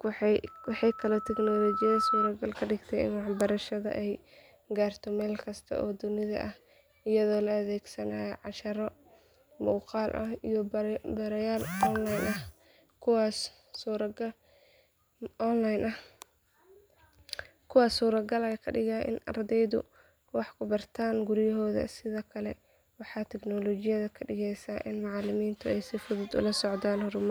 waxay kala tagnoolajiyada suuragal ka dhigtay ee waxbarashada ay gaarto meel kasta oo dunida ah iyadoo la adeegsanaayo casharo muuqaal ah iyo darayaal online ah kuwas suuragal ah ka dhigaan in ardaydu wax ku bartaan guryahooda sida kale waxaa tiknolojiyada ka dhigeysaa in macalimiintu ay si fudud ula socdaan horumarka